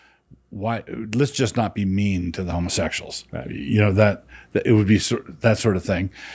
Why? Let's just not be mean to the homosexuals. Right. You know that." It would be that sort of thing,